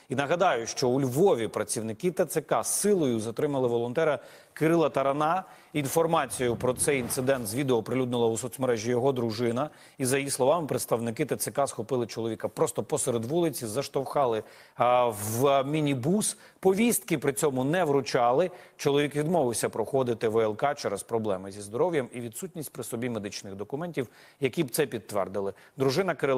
І нагадаю, що у Львові працівники ТЦК силою затримали волонтера Кирила Тарана. Інформацію про цей інцидент з відео прилюднила у соцмережі його дружина. І за її словами, представники ТЦК схопили чоловіка просто посеред вулиці, заштовхали а, в мінібус. Повістки при цьому не вручали. Чоловік відмовився проходити ВЛК через проблеми зі здоров'ям і відсутність при собі медичних документів, які які б це підтвердили. Дружина Кирила